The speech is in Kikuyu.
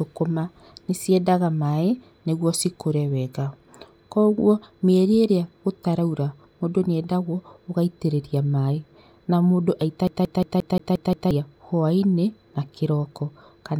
thũkũma nĩciendaga maĩ nĩguo cikũrĩ wega, kwoguo mĩeri ĩria gũtaraura mũndũ nĩendagwo ũgaitĩriria maĩ na mũndũ aitagĩrĩria hwaĩinĩ na kĩroko kana